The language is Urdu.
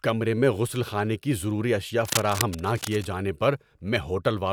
کمرے میں غسل خانے کی ضروری اشیاء فراہم نہ کیے جانے پر میں ہوٹل